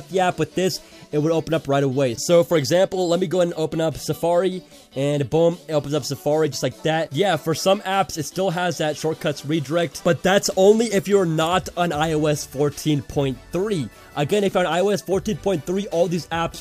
up the app with this, it would open up right away. So for example, let me go ahead and open up Safari and boom, it opens up Safari just like that. Yeah, for some apps, it still has that shortcuts redirect, but that's only if you're not on iOS 14.3. Again, if you're on iOS 14.3, all these apps